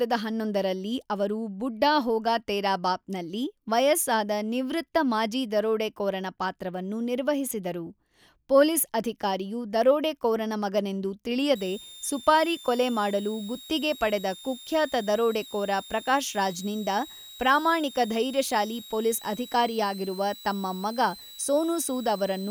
ರಲ್ಲಿ ಅವರು 'ಬುಡ್ಡಾ ಹೋಗಾ ತೇರಾ ಬಾಪ್' ನಲ್ಲಿ ವಯಸ್ಸಾದ ನಿವೃತ್ತ ಮಾಜಿ ದರೋಡೆಕೋರನ ಪಾತ್ರವನ್ನು ನಿರ್ವಹಿಸಿದರು, ಪೊಲೀಸ್ ಅಧಿಕಾರಿಯು ದರೋಡೆಕೋರನ ಮಗನೆಂದು ತಿಳಿಯದೆ ಸುಪಾರಿ ಕೊಲೆ ಮಾಡಲು ಗುತ್ತಿಗೆ ಪಡೆದ ಕುಖ್ಯಾತ ದರೋಡೆಕೋರ ಪ್ರಕಾಶ್ ರಾಜ್‌ನಿಂದ ಪ್ರಾಮಾಣಿಕ ಧೈರ್ಯಶಾಲಿ ಪೊಲೀಸ್ ಅಧಿಕಾರಿಯಾಗಿರುವ ತಮ್ಮ ಮಗ ಸೋನು ಸೂದ್ ಅವರನ್ನು